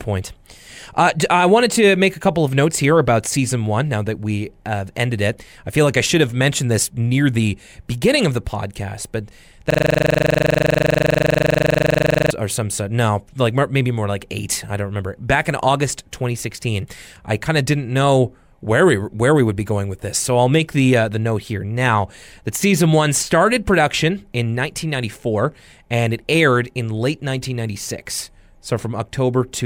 point. Uh, I wanted to make a couple of notes here about season one now that we have ended it. I feel like I should have mentioned this near the beginning of the podcast, but that or some such. No, like maybe more like eight. I don't remember. Back in August 2016, I kind of didn't know where we where we would be going with this. So I'll make the uh, the note here now that season one started production in 1994 and it aired in late 1996. So from October to